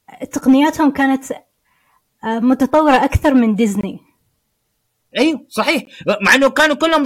تقنياتهم كانت آه، متطوره اكثر من ديزني ايوه صحيح مع انه كانوا كلهم